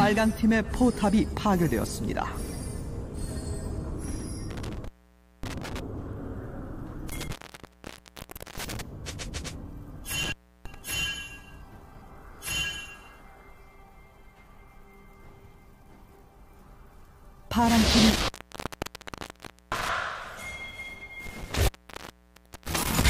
빨간 팀의 포탑이 파괴되었습니다.